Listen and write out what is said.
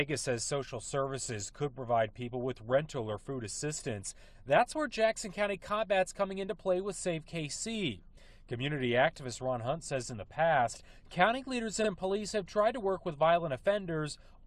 says social services could provide people with rental or food assistance. That's where Jackson County Combat's coming into play with Save KC. Community activist Ron Hunt says in the past, county leaders and police have tried to work with violent offenders,